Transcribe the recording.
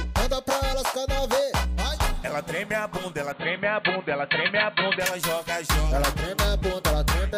Manda pra elas que eu ver. ela treme a bunda, ela treme a bunda, ela treme a bunda, ela joga, joga. Ela treme a bunda, ela treme